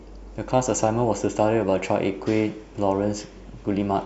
The class assignment was to study about Chua Ek Kay Laurence Guillemard